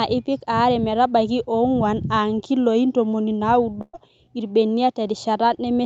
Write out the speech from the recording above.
ipiki are metabaiki onguan ( inkiloi tomoni naudo) irbenia tereshata